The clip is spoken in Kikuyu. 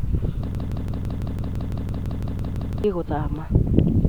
gũthama